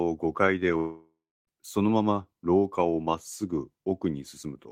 を5階で降そのまま廊下をまっすぐ奥に進むと、